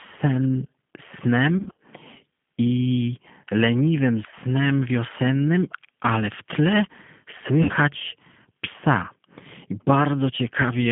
sen, snem i leniwym snem wiosennym, ale w tle słychać psa. I bardzo ciekawie